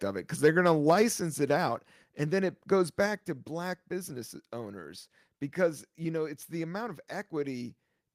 of it because they're going to license it out and then it goes back to black business owners because you know it's the amount of equity